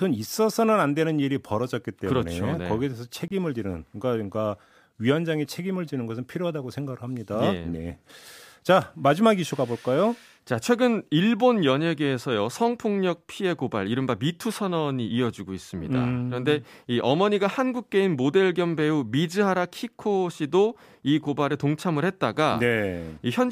있어서는 안 되는 일이 벌어졌기 때문에 그렇죠, 네. 거기에 대해서 책임을 지는 그러니까 그러니까 위원장이 책임을 지는 것은 필요하다고 생각을 합니다. 네. 네. 자, 마지막 이슈 가볼까요? 자, 최근 일본 연예계에서요, 성폭력 피해 고발, 이른바 미투 선언이 이어지고 있습니다. 음. 그런데 이 어머니가 한국계인 모델 겸 배우 미즈하라 키코 씨도 이 고발에 동참을 했다가, 네. 이 현지